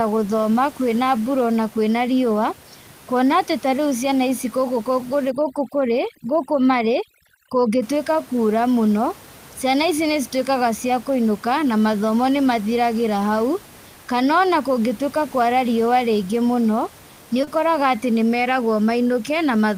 gũthoma kwĩna mbura ona kwĩna riũa. Kuona atĩ ta rĩu ciana ici gũkũ marĩ kũngĩtuĩka kura mũno, ciana ici nĩ cituĩkaga cia kũinũka na mathomo nĩ mathiragĩra hau. Kana ona kũngĩtuĩka kũara riũa rĩingĩ mũno nĩ ũkoraga nĩ meragũo mainũke na mathomo